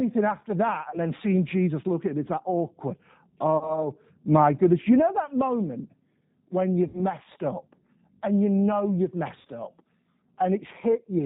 anything after that, then seeing Jesus look at him, it's that awkward. Oh my goodness. You know that moment when you've messed up and you know you've messed up and it's hit you